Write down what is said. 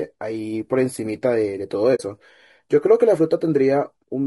ahí por encimita de, de todo eso. Yo creo que la fruta tendría un